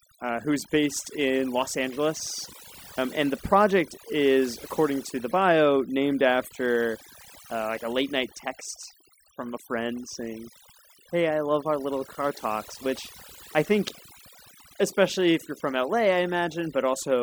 uh, who's based in Los Angeles, um, and the project is, according to the bio, named after uh, like a late night text from a friend saying, "Hey, I love our little car talks," which I think, especially if you're from LA, I imagine, but also